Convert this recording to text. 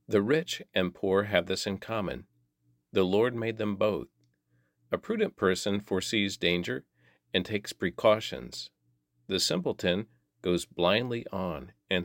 The rich and poor have this in common the Lord made them both. A prudent person foresees danger and takes precautions. The simpleton goes blindly on and